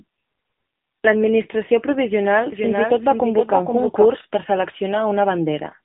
L'administració provisional fins i tot va convocar un concurs per seleccionar una bandera.